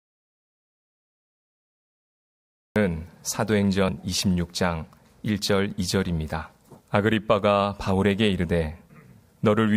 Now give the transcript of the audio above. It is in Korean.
말씀은 사도행전 26장 1절 2절입니다. 아그리빠가 바울에게 이르되 너를